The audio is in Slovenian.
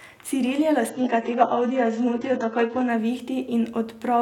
Ciril je lastnika tega audija zmotil takoj po nevihti in odpravljal